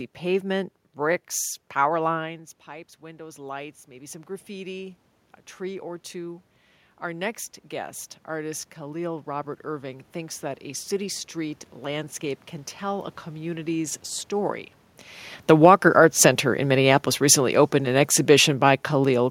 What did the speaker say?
pavement, bricks, power lines, pipes, windows, lights, maybe some graffiti, a tree or two. Our next guest, artist Khalil Robert Irving, thinks that a city street landscape can tell a community's story. The Walker Arts Center in Minneapolis recently opened an exhibition by Khalil